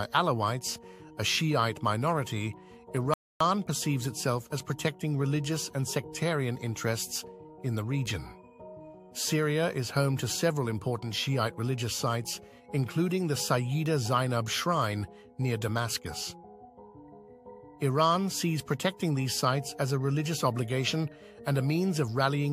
Alawites, a Shiite minority, Iran perceives itself as protecting religious and sectarian interests in the region. Syria is home to several important Shiite religious sites, including the Sayyida Zainab Shrine near Damascus. Iran sees protecting these sites as a religious obligation and a means of rallying